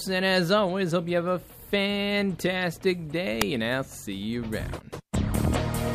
and as always, hope you have a fantastic day, and I'll see you around.